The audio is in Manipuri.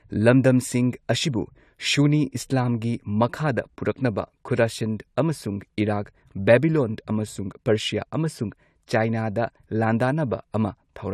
ꯂꯝꯗꯝꯁꯤꯡ ꯑꯁꯤꯕꯨ ꯁꯨꯟꯅꯤ ꯏꯁꯂꯥꯝꯒꯤ ꯃꯈꯥꯗ ꯄꯨꯔꯛꯅꯕ ꯈꯨꯔꯥꯁꯟ ꯑꯃꯁꯨꯡ ꯏꯔꯥꯛ ꯕꯦꯕꯤꯂꯣꯟ ꯑꯃꯁꯨꯡ ꯄꯔꯁꯤꯌꯥ ꯑꯃꯁꯨꯡ ꯆꯥꯏꯅꯥꯗ ꯂꯥꯟꯗꯥꯅꯕ ꯑꯃ ꯊꯧꯔꯥꯡ